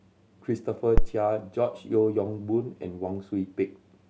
Christopher Chia George Yeo Yong Boon and Wang Sui Pick